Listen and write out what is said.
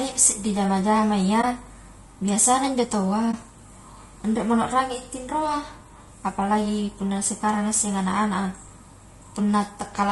rie mi isse ri jama-jama iya, biasana injo taua anremo na urangi i tinroa, apalagi punna sekarang isseng anak-anak a punna takkala